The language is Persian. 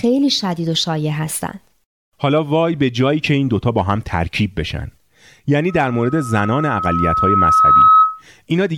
خیلی شدید و شایع هستند. حالا وای به جایی که این دوتا با هم ترکیب بشن. یعنی در مورد زنان اقلیت های مذهبی. اینا دیگه